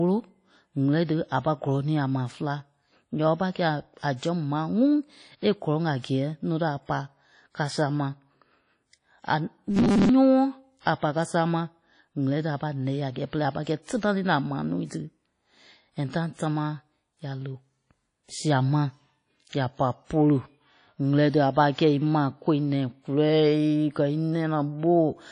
wólo ɣîla tí a pâi gɔ́lɔŋ ní a maa féla. Nya ɓé pâi kɛi a- a zɛ̀ŋ maa ŋúŋ é gɔ́lɔŋ a gɛ́ɛ nuu da a pai ká sama. A nuu nyɔ́ŋ a pa ká sama ɣîla tí a pâi lɛ́ ya a gɛ́ɛ pere a pa kɛ̀i tínaŋ ní la maa nuu tí. And time támaa ya lí sia ma ya pa polu ɣîla tí a pâi kɛ́i ímaa kɔ̂i nɛ̃ɛ kulɛɛɛ gɛ́ í nɛ̃ naa ɓɔ́